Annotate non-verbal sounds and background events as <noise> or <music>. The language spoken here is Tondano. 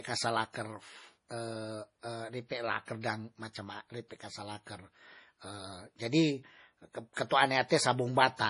kasa laker, <hesitation> (a) jadi depe laker dang, macem- ma, depe kasa laker, <hesitation> jadi, ke tuane te ya sabung batang,